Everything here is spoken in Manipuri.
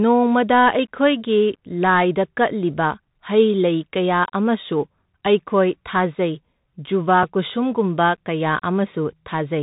ꯅꯣꯡꯃꯗ ꯑꯩꯈꯣꯏꯒꯤ ꯂꯥꯏꯗ ꯀꯠꯂꯤꯕ ꯍꯩ ꯂꯩ ꯀꯌꯥ ꯑꯃꯁꯨ ꯑꯩꯈꯣꯏ ꯊꯥꯖꯩ, ꯖꯨꯕꯥ ꯀꯨꯁꯨꯝꯒꯨꯝꯕ ꯀꯌꯥ ꯑꯃꯁꯨ ꯊꯥꯖꯩ꯫